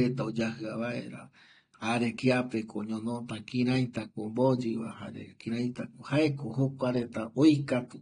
reta oyajƚa vaera jare kiapekomoñonota kiraitako omboyƚva jare kirai jaeko jokua reta oikatukavi